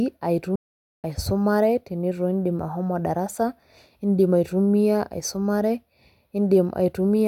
aitumia aisumare tenitu iindim ashomo darasa, iindim aitumia aisumare, iindim aitumia